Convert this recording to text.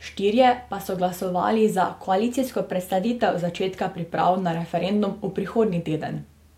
Štirje pa so glasovali za koalicijsko prestavitev začetka priprav na referendum v prihodnji teden.